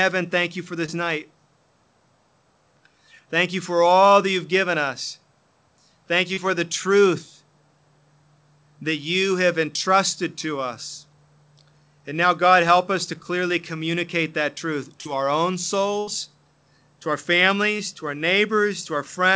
heaven, thank you for this night. Thank you for all that you've given us. Thank you for the truth that you have entrusted to us. And now, God, help us to clearly communicate that truth to our own souls, to our families, to our neighbors, to our